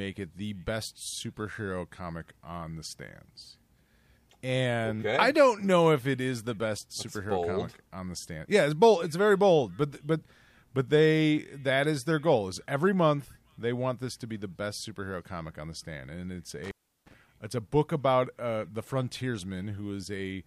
make it the best superhero comic on the stands. And okay. I don't know if it is the best That's superhero bold. comic on the stand. Yeah, it's bold. It's very bold, but but but they that is their goal is every month they want this to be the best superhero comic on the stand and it's it's a book about uh, the frontiersman who is a